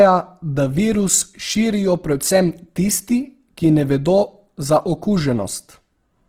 da virus širijo predvsem tisti, ki ne vedo za okuženost.